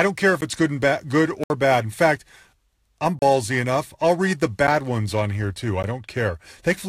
don't care if it's good and bad, good or bad. In fact, I'm ballsy enough. I'll read the bad ones on here too. I don't care. Thankfully,